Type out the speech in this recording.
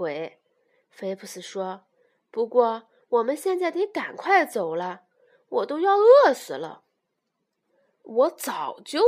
鬼，菲普斯说。不过我们现在得赶快走了，我都要饿死了。我早就